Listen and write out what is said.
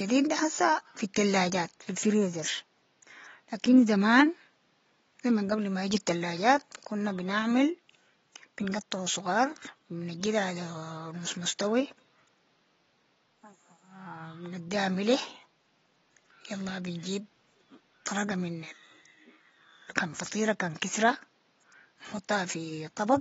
الجديد دة هسا في التلاجات في الفريزر، لكن زمان، زمن قبل ما يجي التلاجات، كنا بنعمل بنقطعو صغار و ننجضها على نص مستوي، نديها ملح، يلا بنجيب طرقة من- كان فطيرة كان كسرة، حطها في طبق